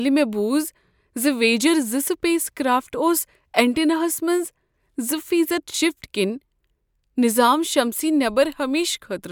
مےٚ بوٗز زِ واییجر زٕ سپیس کرافٹ اوس اینٹینا ہس منٛز زٕ فیصد شفٹ کِنہِ نظام شمسی نیبر ہمیشہٕ خٲطرٕ